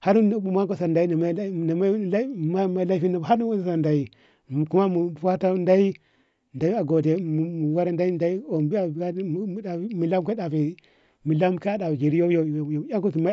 har mu yanka sanda ye na wu laifino bu har mu zandawu deyi deyi agode ande deyi deyi agode mulanku ɗafe malaka ɗafe mulako dafe